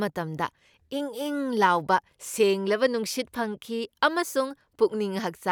ꯃꯇꯝꯗ ꯏꯪ ꯏꯪ ꯂꯥꯎꯕ ꯁꯦꯡꯂꯕ ꯅꯨꯡꯁꯤꯠ ꯐꯪꯈꯤ ꯑꯃꯁꯨꯡ ꯄꯨꯛꯅꯤꯡ ꯍꯛꯆꯥꯡ